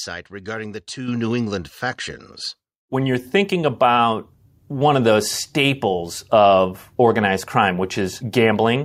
insight regarding the two New England factions. When you're thinking about one of the staples of organized crime, which is gambling,